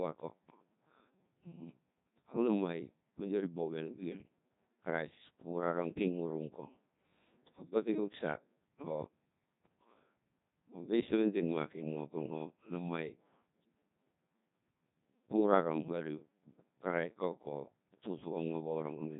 uwa ko? Ho nommai ongyori bougainville crisis purarong kingurung kong, ho poti u'kisa ho may seventeen making ngokong ho nommai purarong hoyori cri o'ko tutu ongi ngoworong